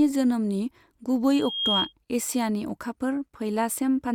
जोनोमनि गुबै अक्ट'आ एसियानि अखाफोर फैला सेम